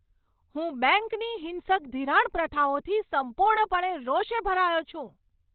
હું બેંકની હિંસક ધિરાણ પ્રથાઓથી સંપૂર્ણપણે રોષે ભરાયો છું.